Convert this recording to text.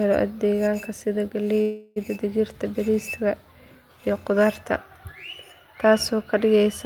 helo deganka sidha galeydha digirta bariska iyo qudhartaso